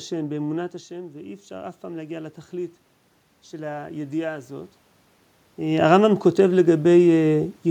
השם, באמונת השם, ואי אפשר אף פעם להגיע לתכלית של הידיעה הזאת. אה, הרמב"ם כותב לגבי